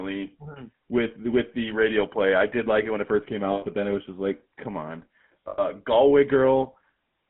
mm-hmm. with with the radio play. I did like it when it first came out, but then it was just like, come on. Uh, Galway Girl,